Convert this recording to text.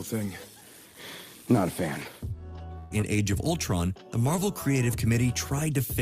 thing. Not a fan. In Age of Ultron, the Marvel Creative Committee tried to fix